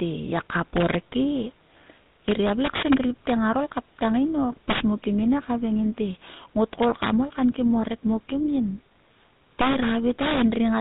te yi kap o rek he ngir bgia vle senkrip te ngar gia koul ka ptang yin he reng yin te got koul kam ol kaen kim o rek mo kim yin". hai endri